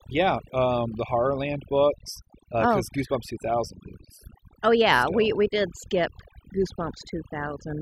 Yeah. Um, the Horrorland books. Because uh, oh. Goosebumps 2000 is. Oh yeah, still... we we did skip Goosebumps 2000,